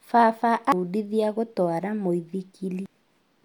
Baba arafundithia gũtwara mũithikilĩ